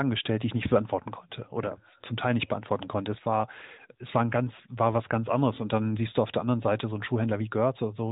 gestellt, die ich nicht beantworten konnte oder zum Teil nicht beantworten konnte. Es war, es war ein ganz, war was ganz anderes. Und dann siehst du auf der anderen Seite so einen Schuhhändler wie Görz oder so,